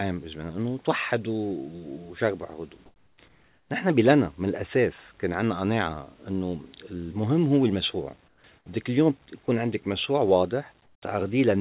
عام اجمالا انه توحدوا وشربوا عهودهم نحن بلنا من الاساس كان عندنا قناعه انه المهم هو المشروع بدك اليوم يكون عندك مشروع واضح تعرضيه